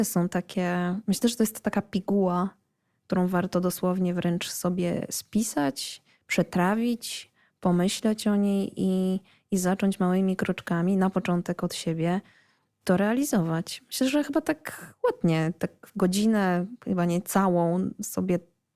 są takie, myślę, że to jest taka piguła którą warto dosłownie wręcz sobie spisać, przetrawić, pomyśleć o niej i, i zacząć małymi kroczkami na początek od siebie to realizować. Myślę, że chyba tak ładnie, tak godzinę, chyba nie całą, sobie